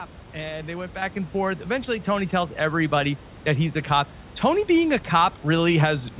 And they went back and forth. Eventually, Tony tells everybody that he's a cop. Tony being a cop really has